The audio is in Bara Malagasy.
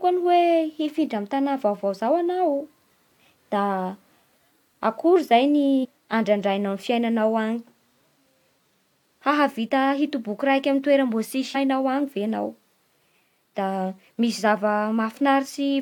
an'ny hoe hifindra amn'ny tanà vaovao zao anao da akory zany ny handradranao ny fiainanao any? Hahavita hitoboky raiky amin'ny toera mbo tsy misy hainao any ve enao? Da misy zavatsy mahafinaritsy